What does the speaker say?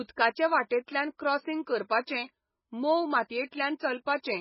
उदकाचे वांटेतल्यान क्रॉसींग करपाचें, मोव मातयेंतल्यान चलपाचें.